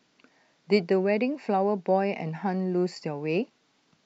did the wedding flower boy and Hun lose their way